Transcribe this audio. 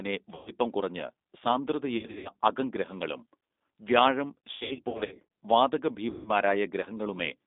വലിപ്പം കുറഞ്ഞ് സാന്ദ്രതയേറിയ അകം ഗ്രഹങ്ങളും വ്യാഴം ശനി പോലെ വാതക ഭീമന്മാരായ ഗ്രഹങ്ങളുമേ